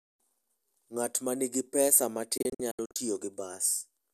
Ng'at ma nigi pesa matin nyalo tiyo gi bas.